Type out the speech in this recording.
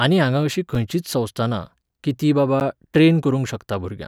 आनी हांगा अशी खंयचीच संस्था ना, कीं ती बाबा, ट्रेन करूंक शकता भुरग्यांक.